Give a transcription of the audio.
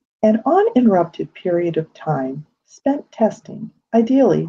An uninterrupted period of time spent testing, ideally